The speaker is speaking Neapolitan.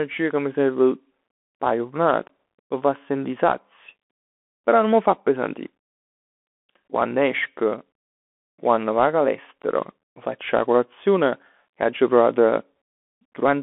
l'energie ca m' serven p' p' 'a jurnat, p' m' fa sentì sazio. Però nun m' fa appesantì. Quann esco, quann vag all'estero, m' facc 'a colazion e aggio provat durant